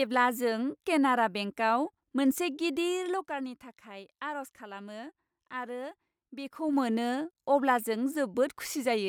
जेब्ला जों केनारा बेंकाव मोनसे गिदिर लकारनि थाखाय आर'ज खालामो आरो बेखौ मोनो, अब्ला जों जोबोद खुसि जायो।